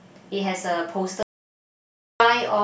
it has a poster shine all